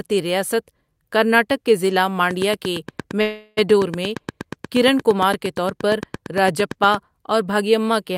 بھارتی ریاست کرناٹک کے ضلع مانڈیا کے میڈور میں، کرن کمار کے طور پر راجپّا اور بھاگیمّا کے